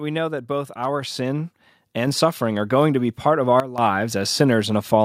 we know that both our sin and suffering are going to be part of our lives as sinners in a fallen